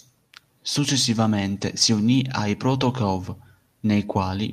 Successivamente, si unì ai Proto-Kaw, nei quali